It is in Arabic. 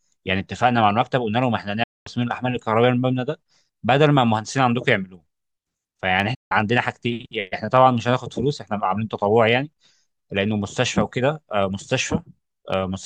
يعني اتفقنا مع المكتب قلنا لهم احنا نعمل تصميم الاحمال الكهربائيه للمبنى ده بدل ما المهندسين عندكم يعملوه فيعني احنا عندنا حاجتين احنا طبعا مش هناخد فلوس احنا عاملين تطوع يعني لانه مستشفى وكده آه، مستشفى آه، مستشفى